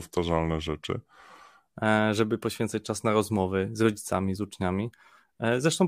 powtarzalne rzeczy. E, żeby poświęcać czas na rozmowy z rodzicami, z uczniami. E, zresztą